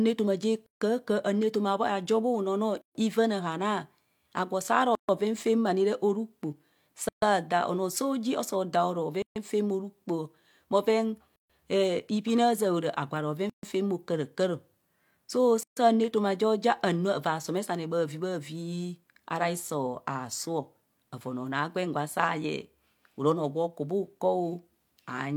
anu etoma ajo bho nonoo ivene ha naa agwo saa ro bhoven mani oro ukpo saa daa onoo soji osoo daa ora bhoven faam ora ukpo bhoven ipine zaora agwo aro bhoven faam bhokaraka ro so saa anu etoma jo ja anu awaa somesane bhavi bhavi ara iso asu avaa onoo noo agwen gwa saa yeng ono noo gwo ku bho uko o anyi